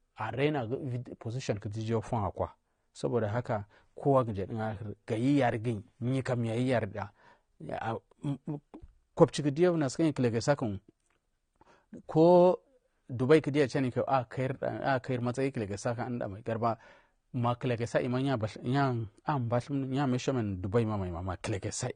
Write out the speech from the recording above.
arainargu ivir positionku du iju atiyan awkwa sobodahaka kowa kuja adugarkur gu ayu yariguyi yuk u kam yu ayuyarida a. a kopchi ku giviur nu asukayi ku ko dubaiku giu achu anu yuku aiyi akaiyiri kumai anuda mai ma kilalkasa ayuma yu agathum dubai mai kilakisa